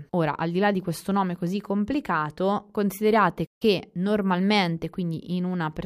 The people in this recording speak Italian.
Ora, al di là di questo nome così complicato, considerate che normalmente, quindi in una